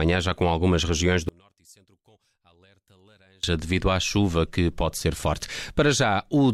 amanhã já com algumas regiões do norte e centro com alerta laranja devido à chuva que pode ser forte. Para já, o